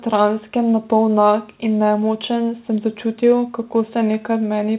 Katranskem, napol nag in nemočen, sem začutil, kako se nekaj v meni